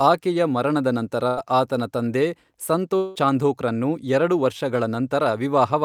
ಆಕೆಯ ಮರಣದ ನಂತರ, ಆತನ ತಂದೆ ಸಂತೋಷ್ ಚಾಂಧೋಕ್ರನ್ನು ಎರಡು ವರ್ಷಗಳ ನಂತರ ವಿವಾಹವಾದರು.